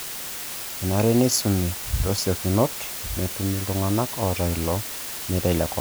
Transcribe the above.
Enare neisumi tesiokinoto netumi iltung'anak oota ilo meitai le